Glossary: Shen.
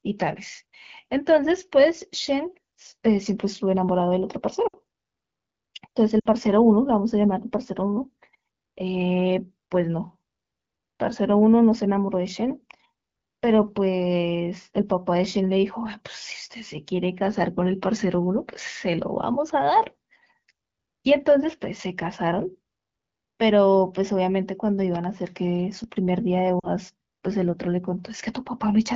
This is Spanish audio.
y tales. Entonces, pues, Shen eh, siempre estuvo enamorado del otro parcero. Entonces, el parcero uno, lo vamos a llamar el parcero uno, eh, pues no. Parcero uno no se enamoró de Shen Pero pues el papá de Shen le dijo, "Ay, pues si usted se quiere casar con el parcero uno, pues se lo vamos a dar. Y entonces pues se casaron, pero pues obviamente cuando iban a hacer que su primer día de bodas, pues el otro le contó, es que tu papá me